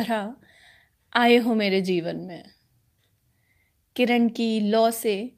तरह आए हो मेरे जीवन में किरण की लौ से